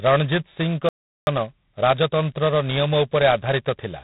ରଣଜିତ୍ ସିଂଙ୍କ ଶାସନ ରାଜତନ୍ତ୍ରର ନିୟମ ଉପରେ ଆଧାରିତ ଥିଲା ।